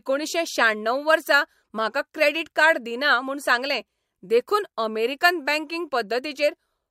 एकुणशे श्याण्णव वर्सा म्हाका क्रेडिट कार्ड दिना म्हूण सांगलें देखून अमेरिकन बँकिंग पद्दतीचेर